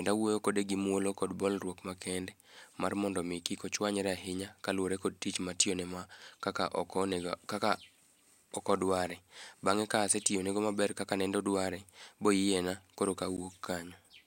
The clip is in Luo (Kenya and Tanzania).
kendo awuoyo kode gi muolo kod bolruok makende mar mondo omi kik ochwanyre ahinya kaluwore kod tich matiyone ma kaka okodware, bang'e kasetiyonego maber kaka nende odware boyiena koro kawuok kanyo.